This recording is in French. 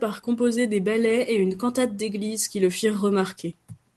par composer des ballets et une cantate d'église qui le firent remarquer.